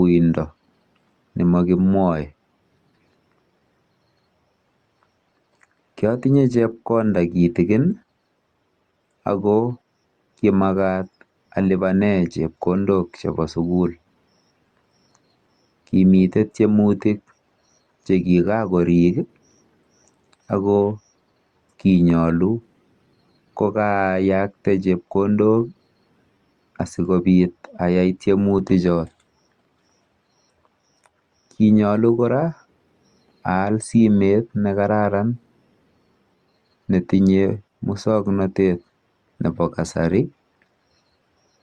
uindo ne ma kimwae. Ki atinye chepkonda kitikin ako kimakat alipane chepkondok chepo sukul. Kimite tiemutik che kikakorik ako kinyalu ko kaayakte chepkondok asikopit ayai tiemutichot. Ki nyalu kora aal simet ne kararan ne tinye muswoknotet ap kasari